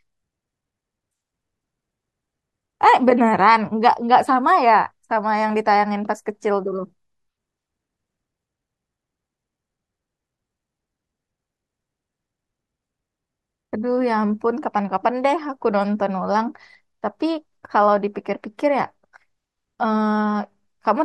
Eh, beneran? Nggak nggak sama ya sama yang ditayangin pas kecil dulu. Aduh, ya ampun, kapan-kapan deh aku nonton ulang. Tapi kalau dipikir-pikir ya. eh kamu